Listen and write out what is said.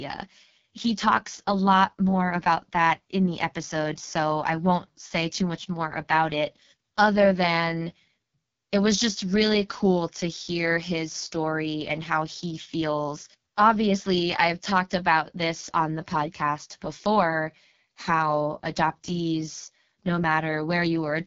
He talks a lot more about that in the episode, so I won't say too much more about it, other than it was just really cool to hear his story and how he feels. Obviously, I've talked about this on the podcast before how adoptees no matter where you were